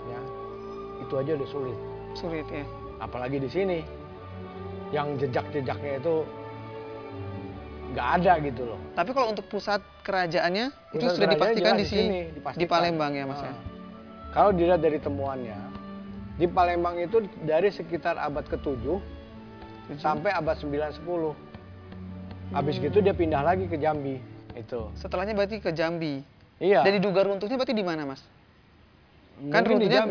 itu aja udah sulit. Sulit ya. Apalagi di sini, yang jejak-jejaknya itu nggak ada gitu loh. Tapi kalau untuk pusat kerajaannya pusat itu sudah dipastikan di sini, dipastikan. di Palembang ya mas nah. ya. Ah. Kalau dilihat dari temuannya, di Palembang itu dari sekitar abad ke-7 sampai abad 9 10. Hmm. gitu dia pindah lagi ke Jambi. Itu. Setelahnya berarti ke Jambi. Iya. Dan diduga runtuhnya berarti di mana, Mas? Kan mungkin kan runtuhnya di,